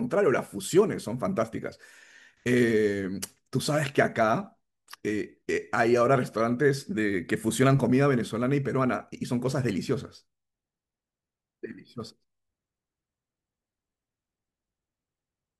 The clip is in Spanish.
contrario, las fusiones son fantásticas. Eh, tú sabes que acá eh, eh, hay ahora restaurantes de, que fusionan comida venezolana y peruana y son cosas deliciosas. Deliciosas.